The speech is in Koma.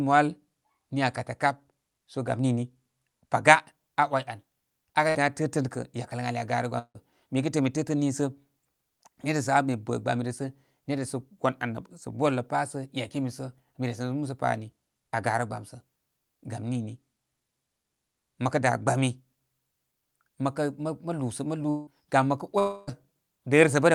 ma al- niya katakap. So gam nini paga aa 'way an, akə təə an aa təətən kə' yakəl ən ali a garə gbamsə. Mi kə təə min mi tə tən niisə ne'tə' sə ha mi bə' gbami rə sə netə' sə ha mi bə' gbami rə sə netə' sə wan an abə sə ball lə pā sə yakumi sə mi resənə musə pa ani, agarə gbamsə'. Gam nini, mə da gbami, məkə mə lūsə mə lū. Gam mə kə dərəsə' bə'